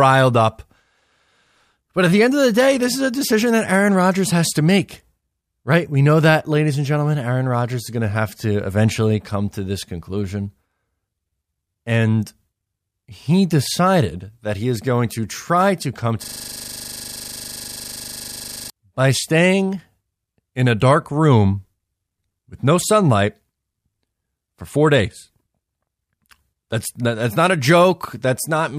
riled up. But at the end of the day, this is a decision that Aaron Rodgers has to make, right? We know that, ladies and gentlemen, Aaron Rodgers is going to have to eventually come to this conclusion. And he decided that he is going to try to come to by staying in a dark room with no sunlight for four days. That's that's not a joke. That's not